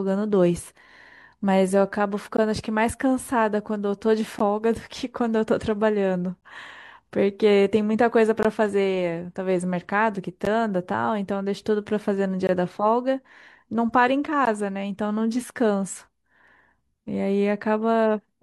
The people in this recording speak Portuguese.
folgando dois. Mas eu acabo ficando, acho que, mais cansada quando eu tô de folga do que quando eu tô trabalhando. Porque tem muita coisa pra fazer, talvez mercado, quitanda, tal, então eu deixo tudo pra fazer no dia da folga. Não paro em casa, né? Então não descanso. E aí acaba